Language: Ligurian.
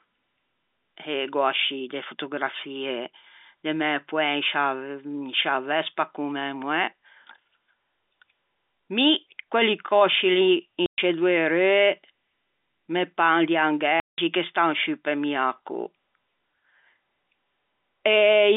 e gh'ò ascì de fotografie de mæ poæ in sciâ in sciâ vespa con mæ moæ, mi quelli còsci lì in sce doe reue me pan di angæxi che stan sciù pe miacoo e